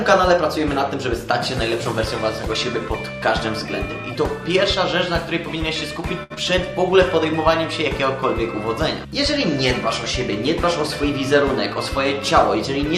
kanale pracujemy nad tym, żeby stać się najlepszą wersją własnego siebie pod każdym względem. I to pierwsza rzecz, na której powinieneś się skupić przed w ogóle podejmowaniem się jakiegokolwiek uwodzenia. Jeżeli nie dbasz o siebie, nie dbasz o swój wizerunek, o swoje ciało, jeżeli nie